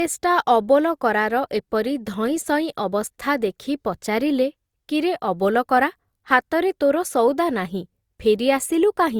ଅବୋଲକରାର ଏପରି ଧଇଁ ସଇଁ ଅବସ୍ଥା ଦେଖି ପଚାରିଲେ, କିରେ ଅବୋଲକରା, ହାତରେ ତୋର ସଉଦା ନାହିଁ, ଫେରି ଆସିଲୁ